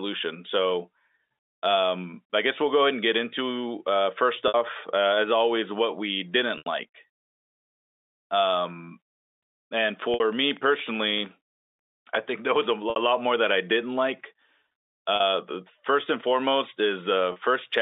solution. So um, I guess we'll go ahead and get into uh, first off, uh, as always, what we didn't like. Um, and for me personally, I think there was a, a lot more that I didn't like. Uh, first and foremost is the uh, first